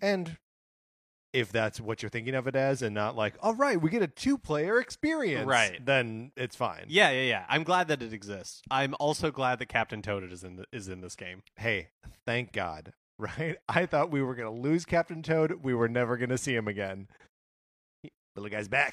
and if that's what you're thinking of it as and not like, all right, we get a two player experience, right? Then it's fine. Yeah, yeah, yeah. I'm glad that it exists. I'm also glad that Captain Toad is in the, is in this game. Hey, thank God, right? I thought we were gonna lose Captain Toad. We were never gonna see him again. Little guy's back.